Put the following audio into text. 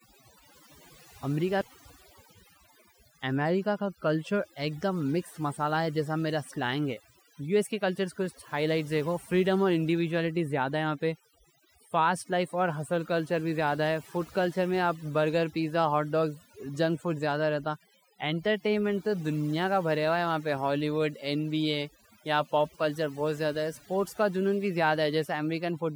امریکہ کا کلچر ایکدم مکس مصالحہ ہے، جیسا میرا سلانگ ہے یو ایس کے کلچر کے کچھ ہائی لائٹس دیکھو، فریڈم اور انڈیویجوالٹی زیادہ ہے یہاں پہ فاسٹ لائف اور ہسل کلچر بھی زیادہ ہے فوڈ کلچر میں برگر، پیزا، ہاٹ ڈاگز، جنک فوڈ زیادہ رہتا انٹرٹینمنٹ تو دنیا کا بھرا ہوا ہے یہاں پہ، ہالی ووڈ، این بی اے اور پاپ کلچر بہت زیادہ ہے سپورٹس کا جنون بھی زیادہ ہے، جیسا امریکن